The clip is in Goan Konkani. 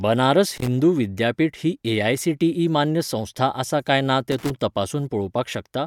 बनारस हिंदू विद्यापीठ ही एआयसीटीई मान्य संस्था आसा काय ना तें तूं तपासून पळोवपाक शकता?